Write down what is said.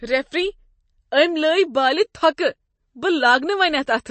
Referee, أمۍ لٲے بالِہ تھوٚکھ۔ بہٕ لاگہ نہٕ وۄنۍ اتھ اتھٕ۔